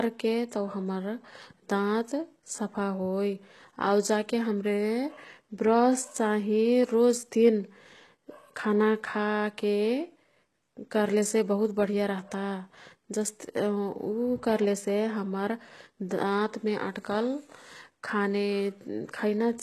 कर्के तौ हम्मर दाँत सफा होई आऊ जा के हाम्रे ब्रस चाँहि रोजदिन खाना खाके कर्लेसे बहुत बढिया रह्ता। ऊ कर्लेसे हम्मर दाँतमे अट्कल खैना